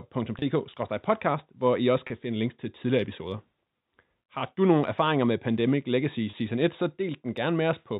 papskubber.dk-podcast, hvor I også kan finde links til tidligere episoder. Har du nogle erfaringer med Pandemic Legacy Season 1, så del den gerne med os på